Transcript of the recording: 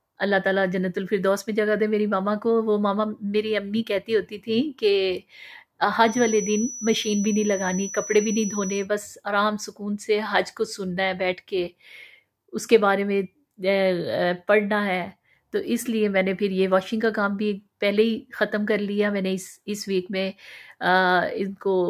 अल्लाह ताला जन्नतुल फिरदौस में जगह दे मेरी मामा को वो मामा मेरी अम्मी कहती होती थी कि हज वाले दिन मशीन भी नहीं लगानी कपड़े भी नहीं धोने बस आराम सुकून से हज को सुनना है बैठ के उसके बारे में पढ़ना है तो इसलिए मैंने फिर ये वॉशिंग का काम भी पहले ही ख़त्म कर लिया मैंने इस इस वीक में आ, इनको